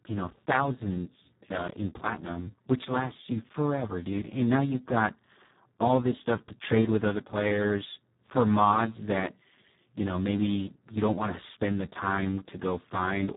you know, thousands uh, in platinum, which lasts you forever, dude. And now you've got all this stuff to trade with other players for mods that, you know, maybe you don't want to spend the time to go find